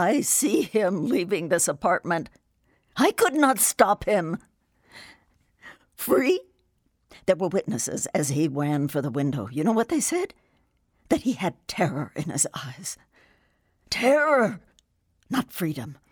I see him leaving this apartment. I could not stop him. Free? There were witnesses as he ran for the window. You know what they said? That he had terror in his eyes. Terror, not freedom.